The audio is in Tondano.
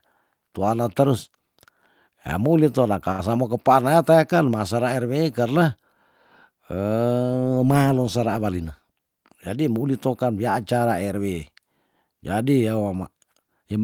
tuana terus yah mouli torang kasa mou kepaar nea teaken masera rw karn mahalong sera walina jadi mouli tokan wia acara rw jadi oama ye